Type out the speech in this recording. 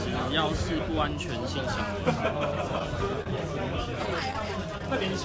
只要是不安全性行為